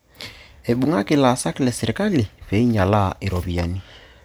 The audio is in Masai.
Eibung'aki ilaasak leserkali pee einyialaa iropiyiani.